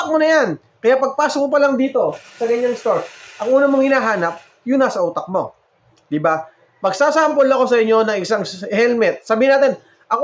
mo na 'yan. Kaya pagpasok mo pa lang dito sa ganyang store, ang una mong hinahanap, 'yun nasa utak mo. 'Di ba? Magsasample ako sa inyo ng isang helmet. Sabihin natin, ang